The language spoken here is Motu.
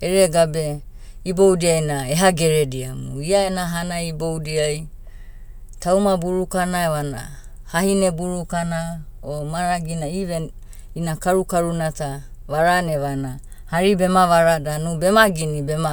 eregabe, iboudiai na eha gerediamu. Ia ena hanai iboudiai, tauma burukana evana, hahine buruka, o maragina even, ina karukaruna ta, varan evana hari bema vara danu bema gini bema,